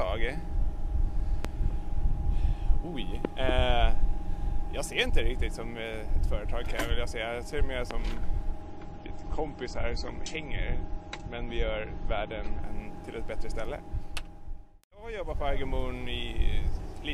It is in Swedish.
företag oj. Eh, jag ser inte riktigt som eh, ett företag kan jag väl säga. Jag ser mer som lite kompisar som hänger men vi gör världen en, till ett bättre ställe. Jag har jobbat på Agumon i lite